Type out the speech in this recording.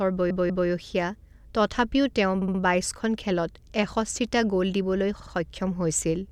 বয়সীয়া, তথাপিও তেওঁ বাইছখন খেলত এষষ্ঠিটা গ'ল দিবলৈ সক্ষম হৈছিল।